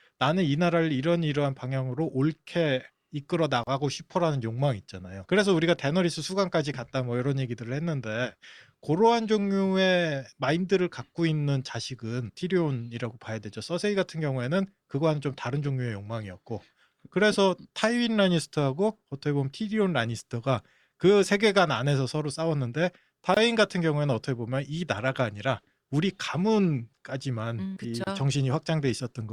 나는 이 나라를 이런 이러한 방향으로 옳게 이끌어 나가고 싶어라는 욕망 이 있잖아요. 그래서 우리가 대너리스 수강까지 갔다 뭐 이런 얘기들을 했는데 고러한 종류의 마인드를 갖고 있는 자식은 티리온이라고 봐야 되죠. 서세이 같은 경우에는 그거와는 좀 다른 종류의 욕망이었고 그래서 타이윈 라니스터하고 어떻게 보면 티리온 라니스터가 그 세계관 안에서 서로 싸웠는데 타이윈 같은 경우에는 어떻게 보면 이 나라가 아니라 우리 가문까지만 음, 이 정신이 확장돼 있었던